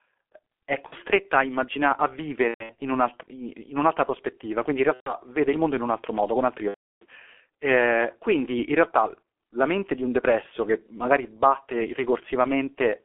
è costretta a immaginare, a vivere in, un'alt- in, un'altra prospettiva, quindi in realtà vede il mondo in un altro modo, con altri Eh, quindi in realtà la mente di un depresso che magari batte ricorsivamente